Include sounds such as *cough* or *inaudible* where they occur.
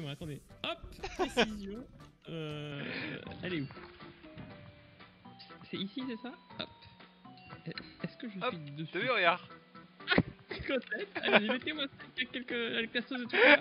attendez. Hop Précision. *laughs* euh, elle est où C'est ici, c'est ça Hop. Est-ce que je suis dessus T'as vu, regarde *laughs* Allez, mettez-moi quelques... avec la sauce de tout